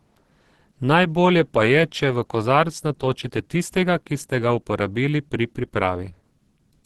Najbolje pa je, če v kozarec natočite tistega, ki ste ga uporabili pri pripravi.